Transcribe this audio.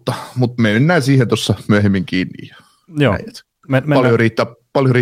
mutta me mennään siihen tuossa myöhemmin kiinni. Joo. Näin, Men, mennään. paljon, riittää, paljon